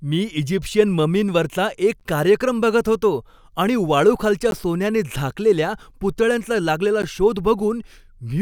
मी Egyptian ममींवरचा एक कार्यक्रम बघत होतो आणि वाळूखालच्या सोन्याने झाकलेल्या पुतळ्यांचा लागलेला शोध बघून मी